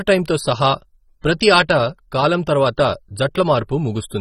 ఓవర్టైంతో సహా, ప్రతి ఆట కాలం తర్వాత జట్ల మార్పు ముగుస్తుంది.